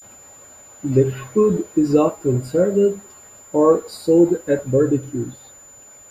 The food is often served or sold at barbecues.